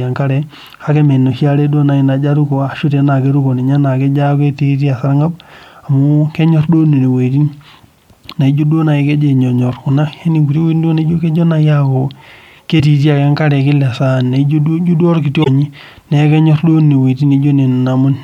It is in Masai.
enkare kake mme enoshi are duo naaji naruko kake tenelo neruko netii naa sii esarngab amuu kenyorr nene oleng. Ewueji taaduo neijo oloti oonyionyi kenyorr oelng